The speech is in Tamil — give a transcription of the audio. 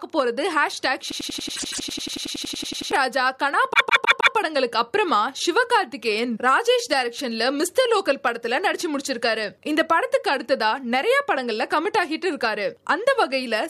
பார்க்க போறது ஹேஷ்டாக் சீமராஜா கனா படங்களுக்கு அப்புறமா சிவகார்த்திகேயன் ராஜேஷ் டைரக்ஷன்ல மிஸ்டர் லோக்கல் படத்துல நடிச்சு முடிச்சிருக்காரு இந்த படத்துக்கு அடுத்ததா நிறைய படங்கள்ல கமிட் ஆகிட்டு இருக்காரு அந்த வகையில